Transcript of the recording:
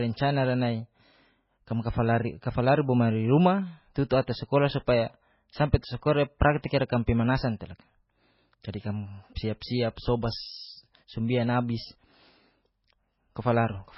rencana ra nai kam kafalaru bomari ruma tutu ata sekolah supaya sampe ata skora praktek ira kam pemanasan tei loka. Jadi kam siap-siap sobas sembian abis kofalaru,